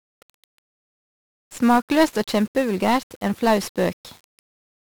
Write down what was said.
- Smakløst og kjempevulgært, en flau spøk.